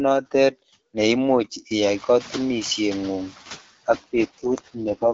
noton ne imuch iyai katunishengung ak betut nebo